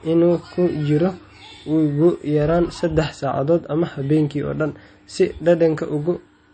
inuu ku jiro ugu yaraan sedex saacadood ama habeenkii oo dhan, si dhadhanka ugu